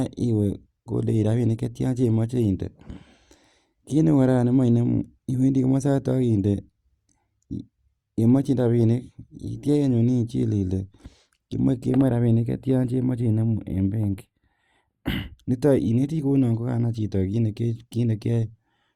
kora yon imoche inemu rabinik ichile Ile imoche inemu rabinik cheryaan eng benkii. Ineti kounon kokanai chito kit nekioe